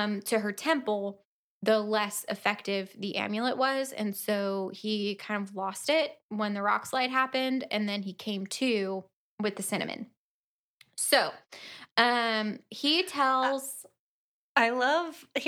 um, to her temple, the less effective the amulet was. And so he kind of lost it when the rock slide happened, and then he came to with the cinnamon. So um, he tells. Uh, I love